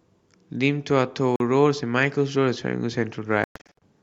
Lim Tua Tow Road Saint Michael's Road and Serangoon Central Drive